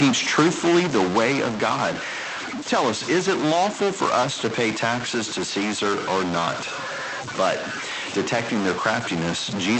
teach truthfully the way of God. Tell us, is it lawful for us to pay taxes to Caesar or not? But, detecting their craftiness, Jesus